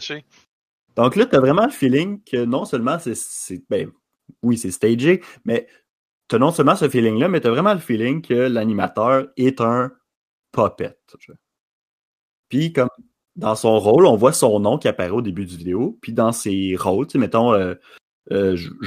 Donc là, t'as vraiment le feeling que non seulement c'est. Ben, oui, c'est stagé, mais t'as non seulement ce feeling-là, mais t'as vraiment le feeling que l'animateur est un puppet. Puis, comme dans son rôle, on voit son nom qui apparaît au début du vidéo. Puis, dans ses rôles, mettons, sais, mettons, euh, euh, je